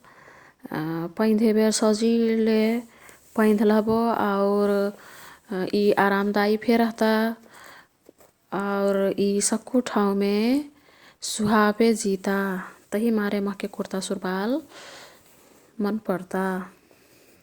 पैंधेबेर सजिले पैंध लह्बो आऊ यी आरामदाईफे रह्ता। आउर यी सक्कु ठाउँमे सुहाफे जिता। तभिमारे मोह्के कुर्तासुरवाल मन पर्ता।